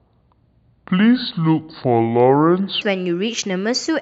please look for Laurence when you reach Nemesu